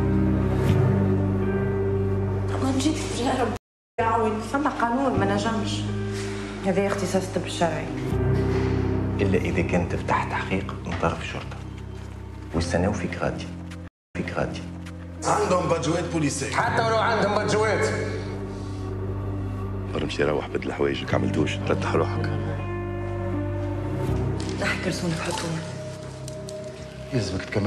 جيت يا ربي عاون فما قانون ما نجمش هذا اختصاص الطب الشرعي إلا إذا كان تفتح تحقيق من طرف الشرطة ويستناو فيك غادي عندهم بادجوات بوليسية حتى ولو عندهم بادجوات برمشي روح بدل حوايجك عملتوش رتح روحك نحكي رسولك حطوه يلزمك تكمل